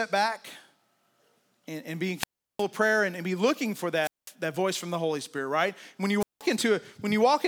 back and, and be in prayer and, and be looking for that, that voice from the Holy Spirit, right? When you into a, when you walk